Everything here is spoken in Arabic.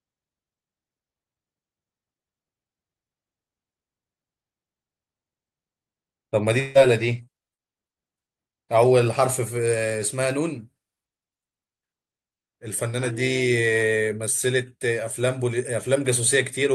طب ما دي سهلة دي أول حرف في اسمها نون الفنانة دي مثلت أفلام بولي... أفلام جاسوسية كتير